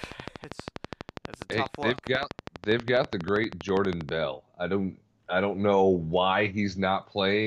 it's that's a tough hey, look. They've got they've got the great Jordan Bell. I don't I don't know why he's not playing